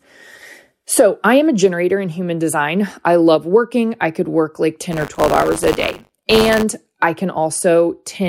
So I am a generator in human design. I love working. I could work like 10 or 12 hours a day. And I can also tend